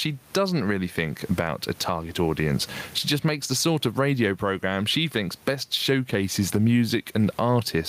she doesn't really think about a target audience. She just makes the sort of radio program she thinks best showcases the music and artists